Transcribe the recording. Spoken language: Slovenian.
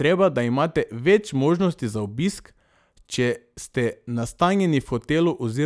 treba, da imate več možnosti za obisk, če ste nastanjeni v hotelu